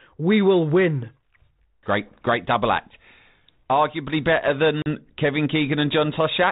we will win." Great, great double act. Arguably better than Kevin Keegan and John Toshack.